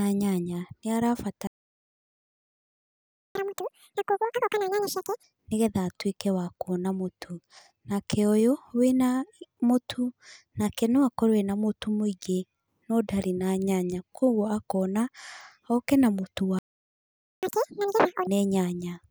nyanya nĩ arabatara mũtu, na kwoguo agoka na nyanya ciake nĩgetha atuĩke wa kuona mũtu, nake ũyũ wĩna mũtu, nake no akoruo ena mũtu mwĩingĩ, no ndarĩ na nyanya, kwoguo akona oke na mũtu wake na nĩgetha one nyanya